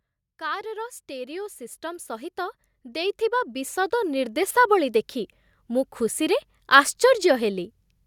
କାର୍‌ର stereo system ସହିତ ଦେଇଥିବା ବିଶଦ ନିର୍ଦ୍ଦେଶାବଳୀ ଦେଖି ମୁଁ ଖୁସିରେ ଆଶ୍ଚର୍ଯ୍ୟ ହେଲି।